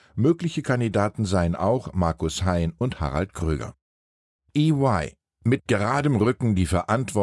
mögliche Kandidaten seien auch Markus Hein und Harald Kröger. EY mit geradem Rücken die Verantwortung